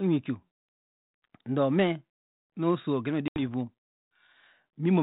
inwiko ndo me nu oso ogenmediomom mimo